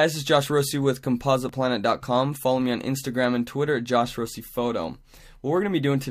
guys, it's Josh Rossi with CompositePlanet.com. Follow me on Instagram and Twitter at Josh Rossi Photo. What we're going to be doing